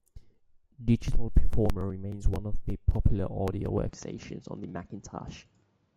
Digital Performer remains one of the popular audio workstations on the Macintosh.